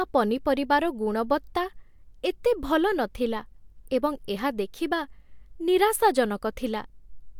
ପନିପରିବାର ଗୁଣବତ୍ତା ଏତେ ଭଲ ନଥିଲା ଏବଂ ଏହା ଦେଖିବା ନିରାଶାଜନକ ଥିଲା